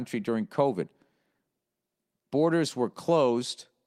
country during COVID. Borders were closed.